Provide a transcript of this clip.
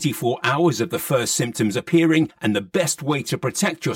24 hours of the first symptoms appearing, and the best way to protect